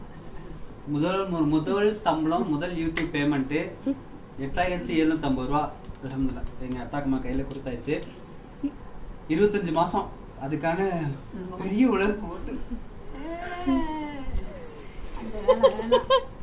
முதல் முதல் சம்பளம் முதல் யூடியூப் பேமெண்ட்டு எட்டாயிரத்தி எழுநூத்தம்பது ரூபா அலமதுல்லா எங்கள் அத்தாக்கம்மா கையில் கொடுத்தாச்சு இருபத்தஞ்சு மாதம் அதுக்கான பெரிய உலக போட்டு